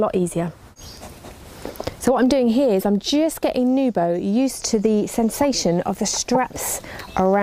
lot easier. So what I'm doing here is I'm just getting Nubo used to the sensation of the straps around